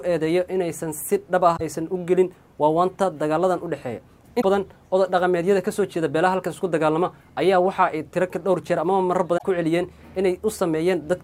eedeeyo inaysan si dhab ah aysan u gelin waawaanta dagaaladan u dhexeeya badan oda dhaqameedyada kasoo jeeda beelaha halkaas isku dagaalama ayaa waxa ay tiro ka dhowr jeer amaba marar ku celiyeen inay u sameeyeen dadka